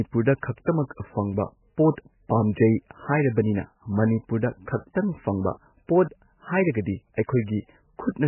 ꯃꯅꯤꯄꯨꯔꯗ ꯈꯛꯇꯃꯛ ꯐꯪꯕ ꯄꯣꯠ ꯄꯥꯝꯖꯩ ꯍꯥꯏꯔꯕꯅꯤꯅ ꯃꯅꯤꯄꯨꯔꯗ ꯈꯇꯪ ꯐꯪꯕ ꯄꯣꯠ ꯍꯥꯏꯔꯒꯗꯤ ꯑꯩꯈꯣꯏꯒꯤ ꯈꯨꯠꯅ